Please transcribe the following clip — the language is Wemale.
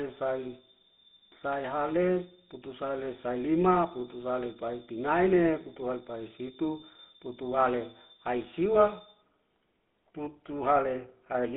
sae hale, putu sale sae lima, putu sale pai tinaene, putu hale pae situ, putu hale hae siwa, putu hale hae